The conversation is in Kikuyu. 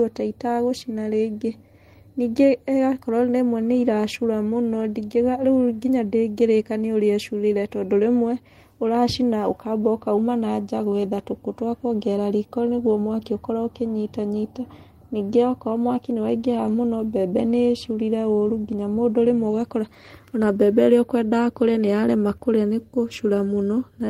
ta itegũcina rĩngĩ. Ningĩ ĩgakorwo imwe nĩ iracura mũno, rĩu ona ndĩngĩrĩka nĩũrĩa ĩcurire tondũ rĩmwe ũracina ũkamba ũkauma nanja gwetha tũkũ twa kuongerera riko nĩguo mwaki ũkorwo ũkĩnyita nyita. Ningĩ okorwo mwaki nĩ waingĩha mũno, mbembe nĩ ĩcurire ũru nginya mũndũ rĩmwe ũgakora ona mbembe ĩrĩa ũkwendaga kũrĩa nĩyarema kũrĩa nĩ gũcura mũno na